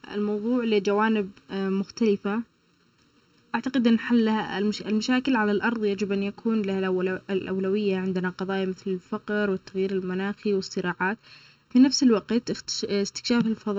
الموضوع له جوانب مختلفة. أعتقد أن حلها المش-المشاكل على الأرض يجب أن يكون لها الألو-الأولوية. عندنا قضايا مثل الفقر والتغيير المناخي والصراعات. في نفس الوقت، اختش-استكشاف الفضاء